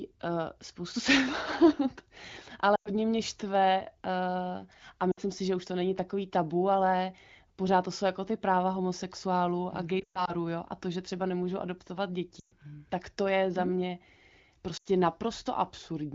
uh, spoustu se, ale hodně mě štve uh, a myslím si, že už to není takový tabu, ale pořád to jsou jako ty práva homosexuálů a hmm. gay párů, jo, a to, že třeba nemůžu adoptovat děti, hmm. tak to je za hmm. mě prostě naprosto absurdní.